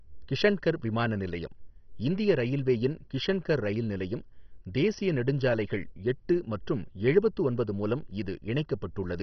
கிஷன்கர் விமான நிலையம், இந்திய ரயில்வேயின் கிஷன்கர் ரயில் நிலையம், தேசிய நெடுஞ்சாலைகள் எட்டு மற்றும் எழுபத்து ஒன்பது மூலம் இது இணைக்கப்பட்டுள்ளது.